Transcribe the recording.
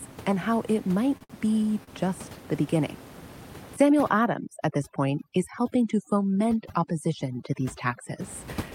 and how it might be just the beginning. Samuel Adams, at this point, is helping to foment opposition to these taxes.